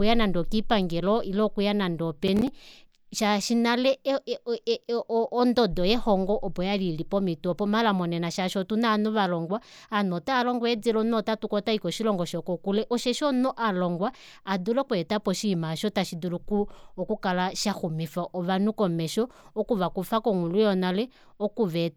okuya nande okoipangelo ile okuya nande openi shaashi nale e- e- e- e- o- o ondodo yelongo opo yali ili pomito opo maala monena shaashi otuna ovanhu valongwa ovanhu otavanhu otaalongwa eedila omunhu otatuka otayi koshilongo shokokule osheshi omunhu alongwa adule okweetapo oshiima aasho tashidulu okuu okukla shaxumifa ovanhu komesho okuvakufa konghulu yonale okuvaeta